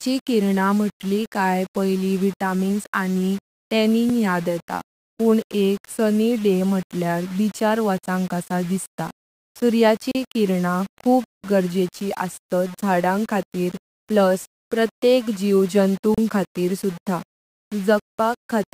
किरणं म्हटली काय पहिली व्हिटॅमिन्स आणि टॅनिंग याद येता पण एक सनी डे म्हटल्यार बीचार वाचांग कसा दिसता, सूर्याची किरणं खूप गरजेची असतात झाडांग खातिर प्लस प्रत्येक जीव जांतुक खातिर सुध्हा। जगपाक खातिर